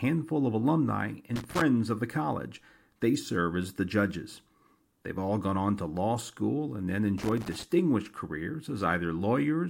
handful of alumni and friends of the college. They serve as the judges. They've all gone on to law school and then enjoyed distinguished careers as either lawyers